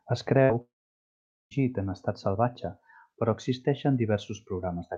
Es creu extingit en estat salvatge, però existeixen diversos programes de